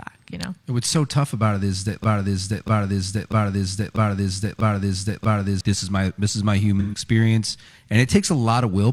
back, you know? What's so tough about it is that this is my this is my human experience, and it takes a lot of